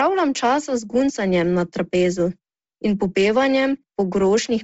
zapravljam časa z guncanjem na trapezu in popevanjem pogrošnih